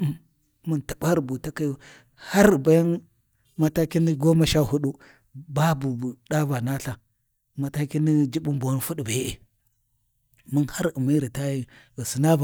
mun ghi taba rubuta-kayu, har ghi bayan matakin ni goma sha Hudu babu bu ɗa va naltha, matakin ni Jubb boni fudi be’e mun har ghi U’mi ritayai, ghi Sina Va